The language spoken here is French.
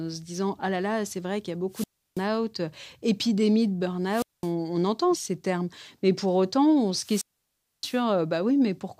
se disant Ah là là, c'est vrai qu'il y a beaucoup burn-out, euh, épidémie de burn-out, on, entend ces termes. Mais pour autant, on ne se euh, Bah oui, mais pourquoi